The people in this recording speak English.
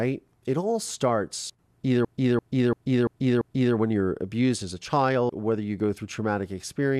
right? It all starts either when you're abused as a child, whether you go through traumatic experiences